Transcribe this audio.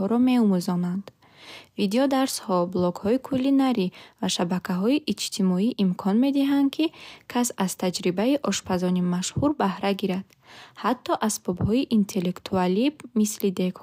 меомӯзонанд. Видеодарсҳо, блогҳои кулинарӣ ва шабакаҳои иҷтимоӣ имкон медиҳанд, ки кас аз таҷрибаи ошпазони машҳур баҳра гирад. Ҳатто асбобҳои интеллектуалӣ, мисли дегҳои